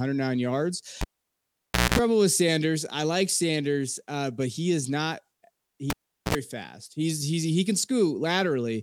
109 yards. trouble with Sanders. I like Sanders, uh, but he is not he's very fast. He's he's he can scoot laterally